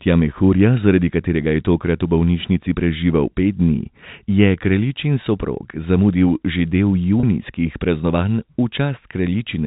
mehurja, zaradi katerega je tokrat v bolnišnici preživel pet dni, je kraljičin soprog zamudil že del junijskih praznovanj v čast kraljičinemu